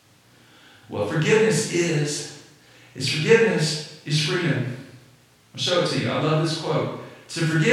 What forgiveness is, is forgiveness is freedom. I'll show it to you. I love this quote. To forgive